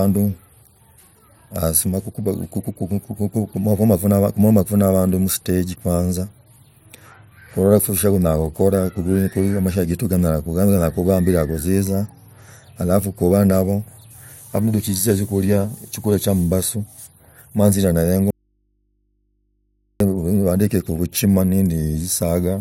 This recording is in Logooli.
ndi nobuka asubuhi emituga ichi jigoni ndi, jinywe amatzi baasi nomanya tzinyu amatzi baasi nindakamanya emitugu jila jiakanywa amatzi baasi ndilo lwamala nzilana ammumba ndakilana mumba nanyola mukala yakadaka kachai manzi nywa kachai yaka. Ndakanywa kachai basi kunzikalaka na mukele nammbola basi kanzi uno nanzieabundu nazie mumurimi, nzie kutagaku tubwoni abundu rulani namba tuduma baasi mambora mukere baao sasa iba kora noeyako munyumba chikira omanyi omundu omukere kandi mbaka atange ahenzako inyumba, liboma libola ndi obundu eyala na hale kali eme ekolomana abundu ote kuzendi omanyi kubehe omanyiki eldoreti, onyala kuzia kali bungoma onyala